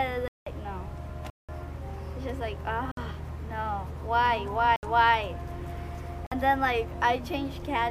and then like no. It's just like ah, oh, no, why, why, why? And then like I changed